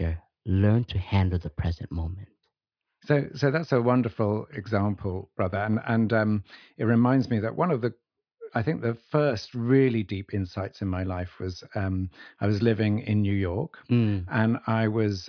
learn to handle the present moment. So, so that's a wonderful example, brother, and and um, it reminds me that one of the I think the first really deep insights in my life was um, I was living in New York, mm. and I was